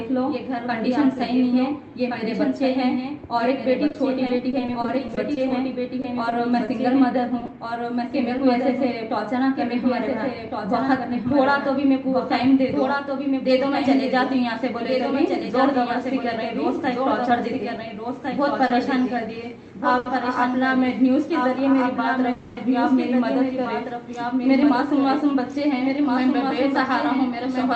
ये घर उनकी आप देख लो कंडीशन सही नहीं है ये मेरे बच्चे हैं और एक बेटी छोटी बेटी है मेरे को तीन बच्चे हैं और मैं सिंगल मदर हूँ कि मेरे को ऐसे ऐसे टॉर्चर ना कर रहे हमारे वक्त थोड़ा तो भी मेरे को टाइम दे दो दे दो मैं चले जाती हूँ यहाँ से बोले तो भी जोर जबरदस्ती कर रहे हैं रोज का एक टॉर्चर देते बहुत परेशान कर दिए आप अपना मैं न्यूज़ के जरिए मेरी बात रख रही हूँ आप मेरी मदद करें मेरे मासूम मासूम बच्चे हैं मैं बेसहारा हूँ मेरा शोहर